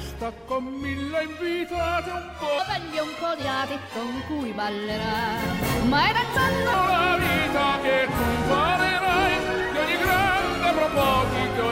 festa con mille invitati, un po' belli e un po' diati con cui ballerai. Ma è danzando la vita che tu imparerai, di ogni grande proposito è